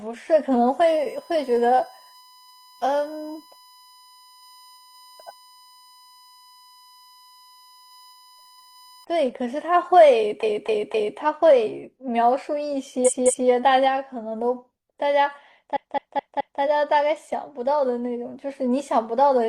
不是，可能会会觉得，嗯，对，可是他会他会描述一些大家可能都大家大家大概想不到的那种，就是你想不到的，